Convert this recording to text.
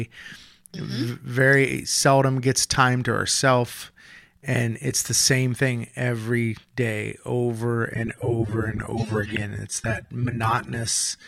Mm-hmm. Very seldom gets time to herself and it's the same thing every day over and over and over again it's that monotonous